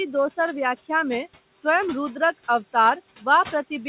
दोसर व्याख्यामे स्वयं रुद्रक अवतार वा प्रतिबिम्ब